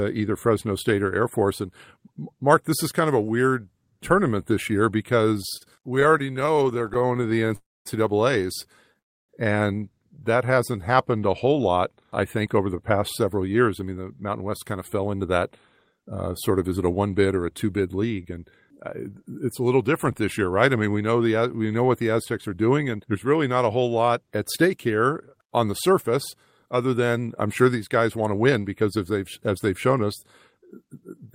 uh, either Fresno State or Air Force. And Mark, this is kind of a weird tournament this year because we already know they're going to the NCAA's, and that hasn't happened a whole lot, I think, over the past several years. I mean, the Mountain West kind of fell into that uh, sort of is it a one bid or a two bid league, and uh, it's a little different this year, right? I mean, we know the we know what the Aztecs are doing, and there's really not a whole lot at stake here on the surface, other than I'm sure these guys want to win because as they've as they've shown us,